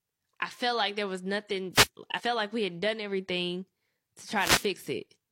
I felt like there was nothing. I felt like we had done everything to try to fix it,